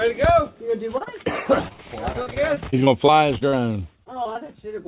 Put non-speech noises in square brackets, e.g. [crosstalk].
ready to go? You gonna do what? [coughs] go He's gonna fly his drone. Oh, I thought you said it